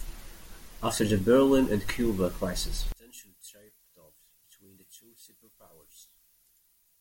After the Berlin and Cuba crises, tensions tapered off between the two superpowers.